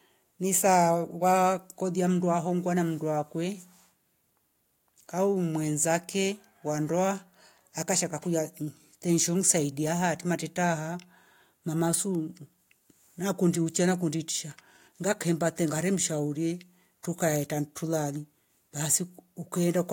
Ni saa wakolya mndu ahongwa na mndu akwe au mwensake wa ndoa akasha akakuya ngishio ngara matretra hataari ngahemba ngaremshauri mama su atraukieakae shandu truali baasi